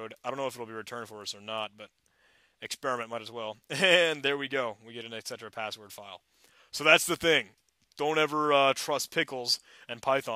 I don't know if it'll be returned for us or not, but experiment might as well. And there we go. We get an etc. password file. So that's the thing don't ever uh, trust pickles and Python,